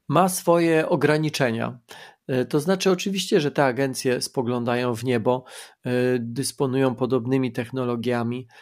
ma swoje ograniczenia. E, to znaczy, oczywiście, że te agencje spoglądają w niebo, e, dysponują podobnymi technologiami